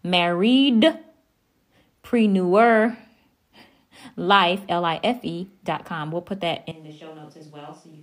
married preneur life l-i-f-e dot com we'll put that in the show notes as well so you